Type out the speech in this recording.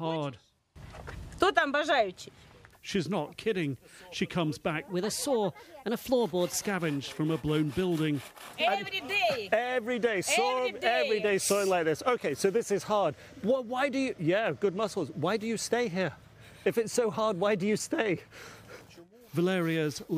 hard. She's not kidding. She comes back with a saw and a floorboard scavenged from a blown building. Every day. Every day. So every day. every day soil like this. Okay, so this is hard. Why do you? Yeah, good muscles. Why do you stay here? If it's so hard, why do you stay? Valeria's